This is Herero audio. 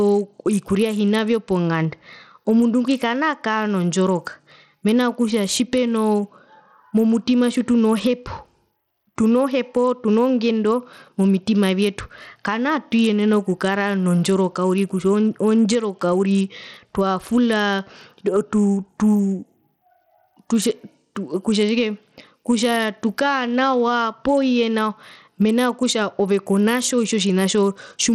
oo ovikuria hinavyo ponganda omundu ngwi kanaa kara nondjoroka mena rokutja tjipenoo momutima tjitunohepo tunohepo tuno ngendo momitima vyetu kana tuyenene okukara nondjoroka uriri kutja ondjoroka uriri twafulaa tuu tu tu tutje kutja tjike kutja tukaa nawa poo iye nao mena rokutja ove konatjo itjo tjinatjo